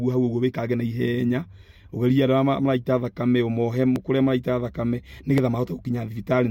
ũgwo hau ũgwo wĩkange naihenya ũgerie andũ arĩa maraita thakame ũmohe kurĩa maraita thakame nĩgetha mahote gũkinya thibitarĩ